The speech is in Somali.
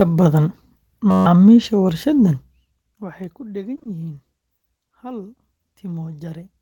badan macaamiisha warshadan waxay ku dheggan yihiin hal timo-jare